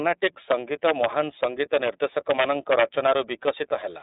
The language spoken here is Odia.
କାର୍ନାଟିକ୍ ସଂଗୀତ ମହାନ ସଂଗୀତ ନିର୍ଦେଶକମାନଙ୍କ ରଚନାରୁ ବିକଶିତ ହେଲା